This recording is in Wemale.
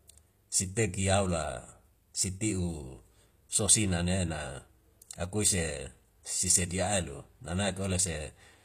seti yaula si tiu sosina nena akuise si sedia aelu nana kole se